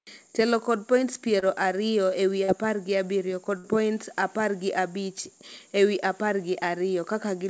telo kod points piero ariyo ewi apar gi abiriyo kod points apar gi abich ewi apar gi ariyo kaka